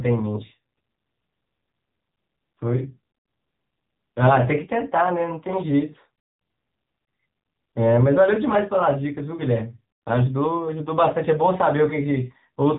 em mente. Foi. Ah, tem que tentar, né? Não tem jeito. É, mas valeu demais pelas dicas, viu, Guilherme? Ajudou, ajudou bastante. É bom saber o que, que outras